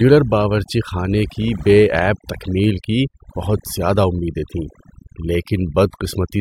باورچی خانے کی بے عیب تکمیل کی بہت زیادہ امیدیں تھیں لیکن بدقسمتی